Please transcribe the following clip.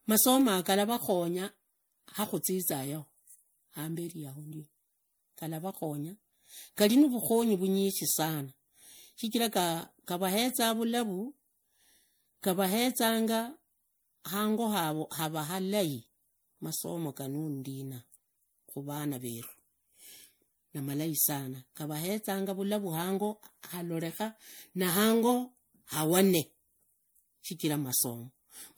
masomo yaga gavavakhonya akhuziza yaho hamberi yaho ndiono galarakhonya, garinivukhonyi vunyikhi sana, shichiraa gavaheza vularu, gavahezanga hango havo havee halai masomo ganundina khuvana veru, nimalai sana gavahezanga vularu hango halorekha na hango haone shichira masomo.